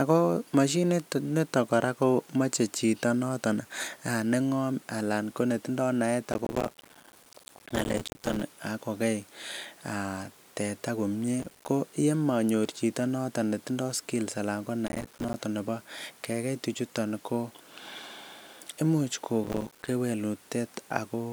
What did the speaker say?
ago mashinisit niton kora komoche chito ne ngom Ana ko netindoi naet agobo ngalek chuto ak koyaaak angonyor chito netindoi naet agobo teta ko yon monyor chito netindoi naet komie agobo kekei tuchuto ko Imuch kogonon kewelutiet ago